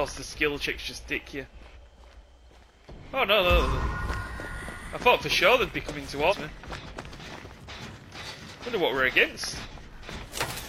course the skill checks just dick you. Oh no, no, no. I thought for sure they'd be coming towards me. Wonder what we're against.